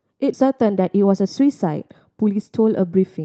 it certain that it was a suicide police told a briefing